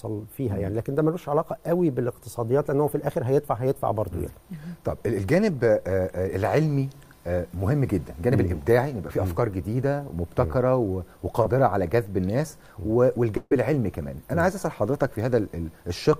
فيها يعني لكن ده ملوش علاقه قوي بالاقتصاديات لان هو في الاخر هيدفع هيدفع برضه يعني طب الجانب آه، آه، العلمي آه، مهم جدا الجانب الابداعي يبقى في افكار جديده ومبتكره وقادره على جذب الناس والجانب العلمي كمان انا عايز اسال حضرتك في هذا الشق